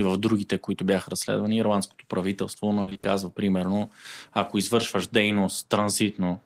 и в другите, които бяха разследвани, ирландското правителство нали, казва примерно, ако извършваш дейност транзитно,